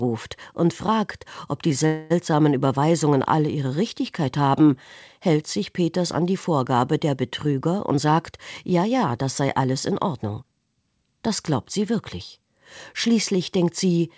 anruft und fragt, ob die seltsamen Überweisungen alle ihre Richtigkeit haben, hält sich Peters an die Vorgabe der Betrüger und sagt, ja, ja, das sei alles in Ordnung. Das glaubt sie wirklich. Schließlich denkt sie,